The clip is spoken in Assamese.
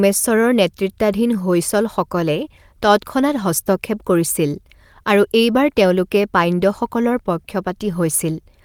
সোমেশ্বৰৰ নেতৃত্বাধীন হৈসলসকলে তৎক্ষণাত হস্তক্ষেপ কৰিছিল আৰু এইবাৰ তেওঁলোকে পাণ্ড্যসকলৰ পক্ষপাতী হৈছিল